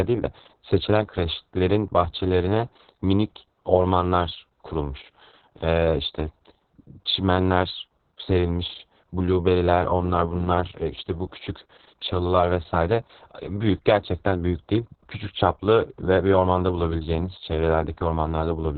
değil de seçilen kreşlerin bahçelerine minik ormanlar kurulmuş. E, işte çimenler serilmiş, blueberry'ler, onlar bunlar, işte bu küçük çalılar vesaire. Büyük, gerçekten büyük değil. Küçük çaplı ve bir ormanda bulabileceğiniz, çevrelerdeki ormanlarda